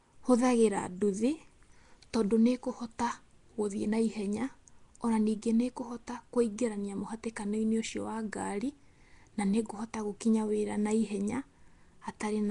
Hũthagĩra nduthi tondũ nĩĩkũhota gũthiĩ naihenya o na ningĩ nĩĩkũhota kũingĩrania mũhatikano-inĩ ũcio wa ngari na nĩngũhota gũkinya wĩra na ihenya hatarĩ